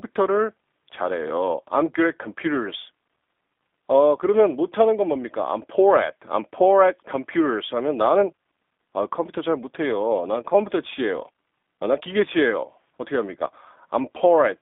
컴퓨터를 잘해요. I'm good at computers. 어, 그러면 못하는 건 뭡니까? I'm poor at. I'm poor at computers 하면 나는 아, 컴퓨터 잘 못해요. 난 컴퓨터 치예요. 아, 난 기계 치예요. 어떻게 합니까? I'm poor at